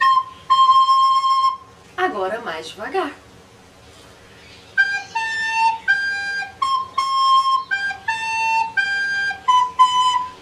agora mais devagar.